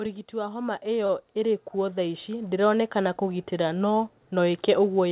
ũrigiti wa homa iyo irikuo thaici ndironekana kugitira no noike uguo